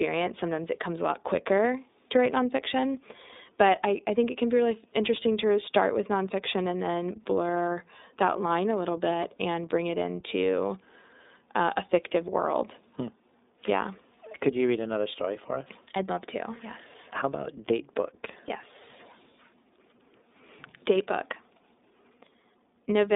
experience. Sometimes it comes a lot quicker to write nonfiction. But I, I think it can be really interesting to start with nonfiction and then blur that line a little bit and bring it into uh, a fictive world. Hmm. Yeah. Could you read another story for us? I'd love to, yes. How about Date Book? Yes. Date Book.